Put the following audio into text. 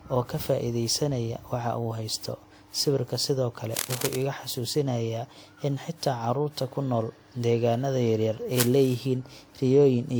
oo ka faa’iideysanaya waxa uu haysto. Sawirka sidoo kale wuxuu igu xasuusinayaa in xitaa carruurta ku nool deegaanada yar-yar ay leeyihiin riyooyin